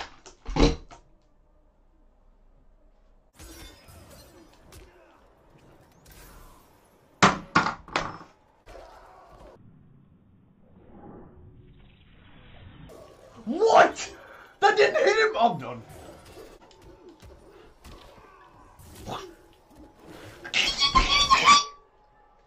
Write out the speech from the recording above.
him. I'm done.